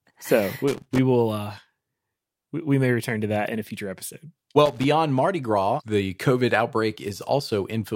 So we, we will uh, we, we may return to that in a future episode. Well, beyond Mardi Gras, the COVID outbreak is also